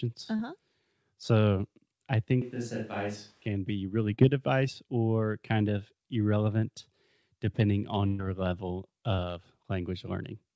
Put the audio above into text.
Uh huh. So I think this advice can be really good advice or kind of irrelevant depending on your level of language learning.